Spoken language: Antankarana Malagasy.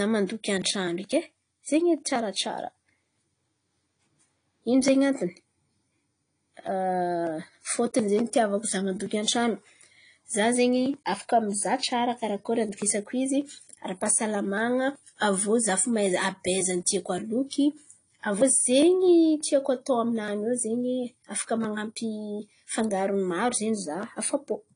za mandoky an-tran̈o ndreky e zen̈y edy tsaratsara. Ino zen̈y antony? Fôtony zen̈y itiavako za mandoky an-trano, za zen̈y afaka mizaha tsara karakôry andokisako izy, ara-pahasalaman̈a aviô za fo mahay abezany tiako aloky. Aviô zen̈y tiako atao aminany ao zen̈y, afaka man̈ampy fangarony maro zen̈y za afapô.